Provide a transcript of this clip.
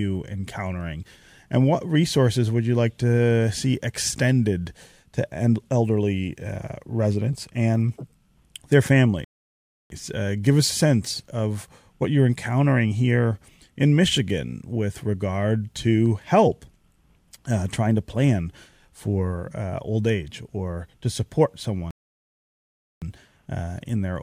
you encountering? And what resources would you like to see extended to elderly uh, residents and their families. Uh, give us a sense of what you're encountering here in Michigan with regard to help uh, trying to plan for uh, old age or to support someone uh, in their